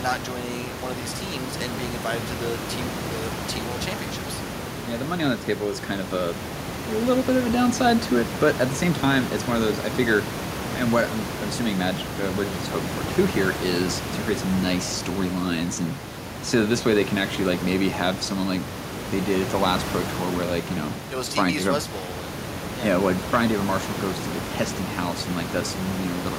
not joining one of these teams and being invited to the team the team world championships. Yeah, the money on the table is kind of a little bit of a downside to it, but at the same time, it's one of those I figure. And what I'm, I'm assuming Magic uh, Wizards is hoping for too here is to create some nice storylines, and so this way they can actually like maybe have someone like they did at the last Pro Tour where like you know it was TV's West Bowl and yeah. yeah, like Brian David Marshall goes to the testing house and like does some you know little